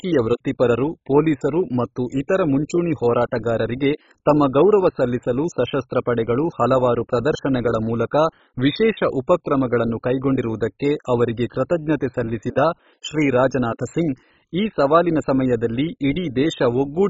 ವೃತ್ತಿಪರರು, ಪೊಲೀಸರು ಮತ್ತು ಇತರ ಮುಂಚೂಣಿ ಹೋರಾಟಗಾರರಿಗೆ ತಮ್ಮ ಗೌರವ ಸಲ್ಲಿಸಲು ಸಶಸ್ತ್ರ ಪಡೆಗಳು ಹಲವಾರು ಪ್ರದರ್ಶನಗಳ ಮೂಲಕ ವಿಶೇಷ ಉಪಕ್ರಮಗಳನ್ನು ಕೈಗೊಂಡಿರುವುದಕ್ಕೆ ಅವರಿಗೆ ಕೃತಜ್ಞತೆ ಸಲ್ಲಿಸಿದ ಶ್ರೀ ರಾಜನಾಥ ಸಿಂಗ್ ಈ ಸವಾಲಿನ ಸಮಯದಲ್ಲಿ ಇಡೀ ದೇಶ ಒಗ್ಗೂಡಿ